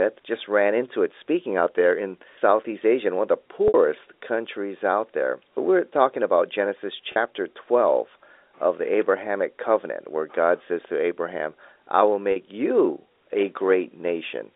bit. Just ran into it speaking out there in Southeast Asia, one of the poorest countries out there. we're talking about Genesis chapter 12 of the Abrahamic covenant, where God says to Abraham, I will make you a great nation,